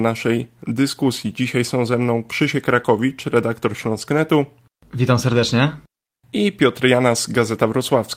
naszej dyskusji. Dzisiaj są ze mną Krzysiek Rakowicz, redaktor Śląsknetu. Witam serdecznie. I Piotr Janas, Gazeta Wrocławska.